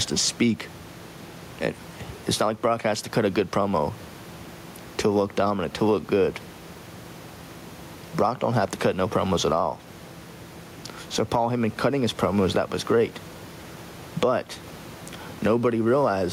to speak. It, it's not like Brock has to cut a good promo to look dominant, to look good. Brock don't have to cut no promos at all. So Paul Heyman cutting his promos, that was great. But nobody realized